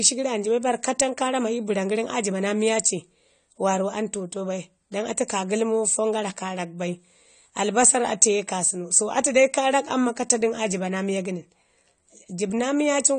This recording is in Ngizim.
gəshi an cu bai pari ka tan kaa rama ii bəran gəri aa jibe naa miya ci waarrau aa ntuutau bai don atu kaagəlmo fon gara kaarak bai Albasarr atu ye kaasən, so atu dai kaarak amman ka ta dən aa riba naa miyo gənəni jibu naa miya cin